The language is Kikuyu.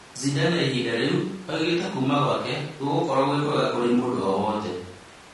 Zidane ihinda rĩu oigĩte kuma gwake gũgũkorwo gwĩkwega kũrĩ mũndũ o wothe